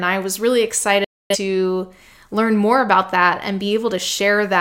I was really excited to learn more about that and be able to share